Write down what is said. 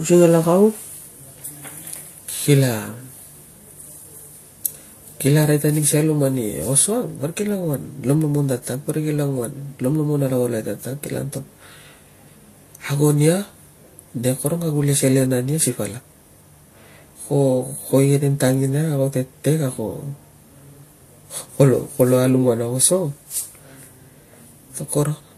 using alak a aut, kila, kila arai tapai nig si alum ani oso ang, parik kila anguan lomlomon tatag, parik kila nguan lomlomon alava luai tatag, kila antok, "ago nia, nia akorong ka gule selen ania si palak. Ko, ko igenen tanginang, a ko tetek a ko kolo alum kana oso". Koro